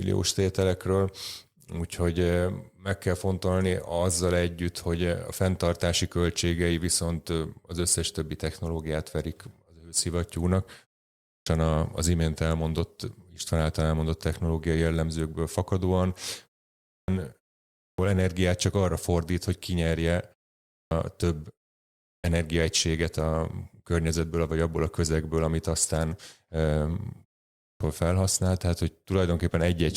milliós tételekről, úgyhogy meg kell fontolni azzal együtt, hogy a fenntartási költségei viszont az összes többi technológiát verik az hőszivattyúnak, pontosan az imént elmondott, István által elmondott technológiai jellemzőkből fakadóan, hiszen igazából energiát csak arra fordít, hogy kinyerje a több energiaegységet a környezetből, vagy abból a közegből, amit aztán máshol felhasznál, tehát hogy tulajdonképpen egy